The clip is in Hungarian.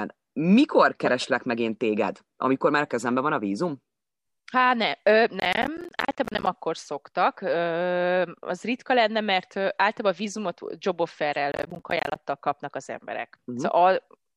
mikor kereslek meg én téged? Amikor már kezemben van a vízum? Hát ne, ö, nem, általában nem akkor szoktak. Ö, az ritka lenne, mert általában vízumot jobofferrel, munkajállattal kapnak az emberek. Uh-huh. Szóval